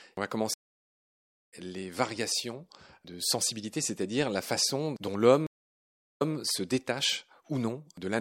On va commencer les variations de sensibilité, c'est-à-dire la façon dont l'homme se détache ou non de la